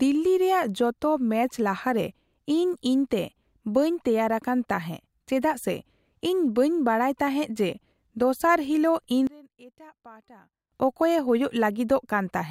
ᱫᱤᱞᱞᱤ ᱨᱮᱭᱟᱜ ᱡᱚᱛᱚ ᱢᱮᱪ ᱞᱟᱦᱟᱨᱮ ᱤᱧ ᱤᱧᱛᱮ ᱵᱟᱹᱧ ᱛᱮᱭᱟᱨ ᱟᱠᱟᱱ ᱛᱟᱸᱦᱮ ᱪᱮᱫᱟᱜ ᱥᱮ ᱤᱧ ᱵᱟᱹᱧ ᱵᱟᱰᱟᱭ ᱛᱟᱸᱦᱮ ᱡᱮ ᱫᱚᱥᱟᱨ ᱦᱤᱞᱚᱜ ᱤᱧᱨᱮᱱ ᱮᱴᱟᱜ ᱯᱟᱦᱟᱴᱟ ᱚᱠᱚᱭᱮ ᱦᱳᱭᱳᱜ ᱞᱟᱹᱜᱤᱫᱚᱜ ᱠᱟᱱ ᱛᱟᱸᱦᱮ